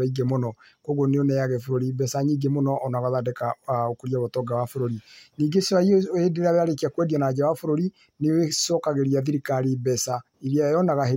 aingĩ mũno kũguo nĩ ũneaga bũrũri mbeca nyingĩ mũno ona gũthondeka ũkũría wa ũtonga wa bũrũri. Ningĩ cai hĩndĩ ĩrĩa warĩkia kwendio na nja wa bũrũri nĩ ũcokagĩria thirikari mbeca, iria yonaga